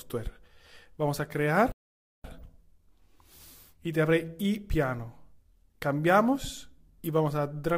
software. Vamos a crear y te abre piano, Cambiamos y vamos a drum